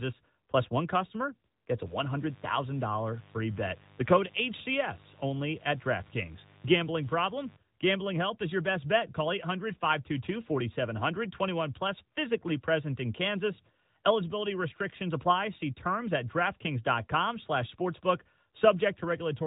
Plus, one customer gets a $100,000 free bet. The code HCS only at DraftKings. Gambling problem? Gambling help is your best bet. Call 800 522 4700. 21 plus, physically present in Kansas. Eligibility restrictions apply. See terms at DraftKings.com slash sportsbook. Subject to regulatory